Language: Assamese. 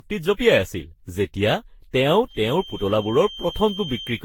ফূৰ্তিত জঁপিয়াই আছিল যেতিয়া তেওঁ তেওঁৰ পুতলাবোৰৰ প্ৰথমটো বিক্ৰী